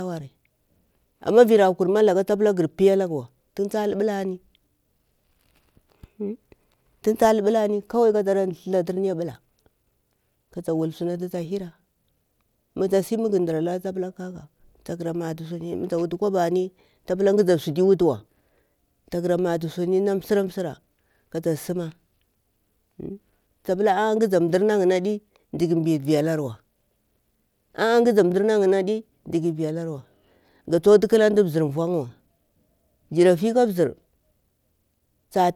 thlawari, ammah viri a kurama tah pulah girpiyah alaguwa tun tah lupublah ni kahwai kathara thuthdeh aɓulah kahta wulsuhata hira, muksi mgunɗiralari tahpulah kakah mutak wutu kwabani tablah gadah sutiwututwa tarah mathu suni na nisira nsira kata sima tablah ngada ndirna adi nziki vilahri wa gathuktu kalanetu bzir vukhan wa jirati kah bzir tah